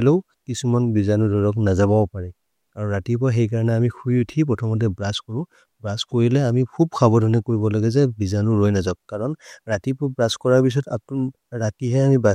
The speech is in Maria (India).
लो, इसि मन् विजनु रोइ नजबओ परि। रतिप हि कर्नि अमि कुइ उथि पोह्तो मन् दे ब्रश्तो, ब्रश्तो कुइ लो। अमि फुप् खबरोने कुइ बोलेगे जये विजनु रोइ नजबओ। करन् रतिप ब्रश्तो कोर विसुत् अत्रु रति है अमि ब्रश्तो